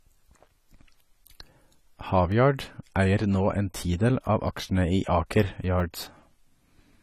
Havyard eier nå en tidel av aksjene i Aker Yards.